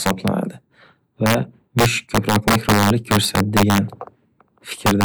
hisoblanadi va mushuk ko’proq mehribonlik ko’rsatadi degan fikrdaman.